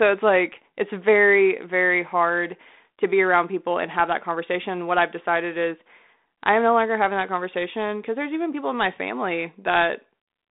So it's like it's very very hard to be around people and have that conversation. What I've decided is I am no longer having that conversation because there's even people in my family that